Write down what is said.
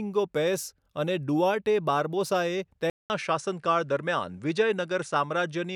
Domingo Paes અને Duarte બાર્બોસાએ તેમના શાસનકાળ દરમિયાન વિજયનગર સામ્રાજ્યની